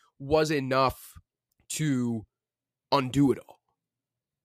was enough to undo it all.